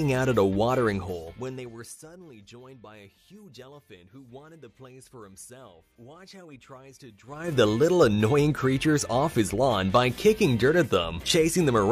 out at a watering hole when they were suddenly joined by a huge elephant who wanted the place for himself. Watch how he tries to drive the little annoying creatures off his lawn by kicking dirt at them, chasing them